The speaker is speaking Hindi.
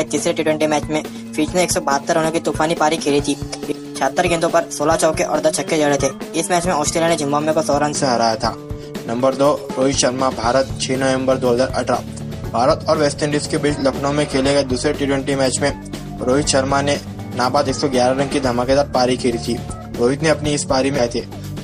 तीसरे टी मैच में फिंच ने एक रनों की तूफानी पारी खेली थी छिहत्तर गेंदों पर 16 चौके और दस छक्के जड़े थे इस मैच में ऑस्ट्रेलिया ने जिम्बाब्वे को सौ रन से हराया था नंबर दो रोहित शर्मा भारत 6 नवंबर 2018 भारत और वेस्टइंडीज के बीच लखनऊ में खेले गए दूसरे टी मैच में रोहित शर्मा ने नाबाद एक रन की धमाकेदार पारी खेली थी रोहित ने अपनी इस पारी में लगाए थे